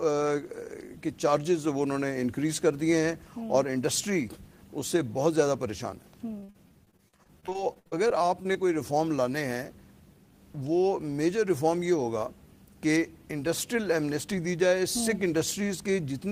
کے چارجز وہ انہوں نے انکریز کر دیے ہیں اور انڈسٹری اس سے بہت زیادہ پریشان ہے تو اگر آپ نے کوئی ریفارم لانے ہیں وہ میجر ریفارم یہ ہوگا کہ انڈسٹریل ایمنیسٹی دی جائے سکھ انڈسٹریز کے جتنے